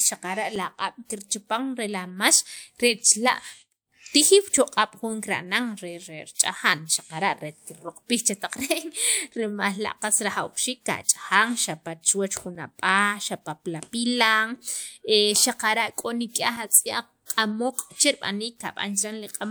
xaqara' la q'ab' kirchapan re lamax tijiw choq'ab' jun kirb'anan rich'aja'n re kirroqpij chetaq reen rimal la' rajawxiik qach'ajan xapa' chuwach jun ab'aj xapa' pi la pilan xaqara' k'o nik'aj atz'yaq q'amoq'. che rib'aniik qab'an chiran